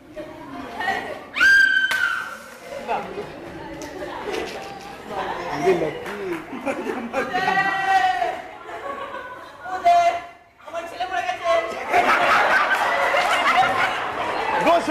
이게 몇 개?